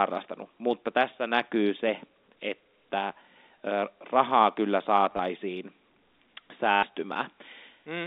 harrastanut. Mutta tässä näkyy se, että rahaa kyllä saataisiin säästymään. Mm.